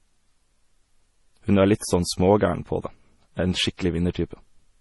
Hun er litt sånn smågæren på det , en skikkelig vinnertype.